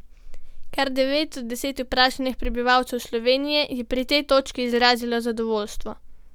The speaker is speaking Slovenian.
Kar devet od deset vprašanih prebivalcev Slovenije je pri tej točki izrazilo zadovoljstvo.